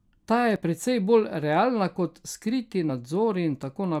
Ta je precej bolj realna kot skriti nadzori in tako